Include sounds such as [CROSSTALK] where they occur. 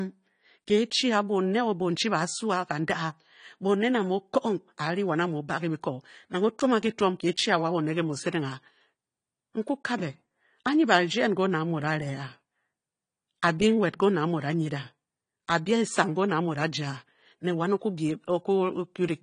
ke h chi a bone, o bonchi ba a su a kanda- a. Bone nang mu okong, a- ri wan a mu, o-ba ke bi ko Nang o- tuom kitauom ki chi a wa bone nke mu o- sedeng a, n kyu kàbè, anyi ba rdien nke one a mu o-da re a?, abi nwed nke oned mu o-da nyide a, abi esang nke one amu o- da ja a ne wan o- kwu [UNINTELLIGIBLE] ábo kyu